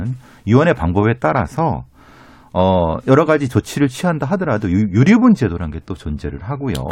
유언의 방법에 따라서 어, 여러 가지 조치를 취한다 하더라도 유, 류분 제도라는 게 또 존재를 하고요.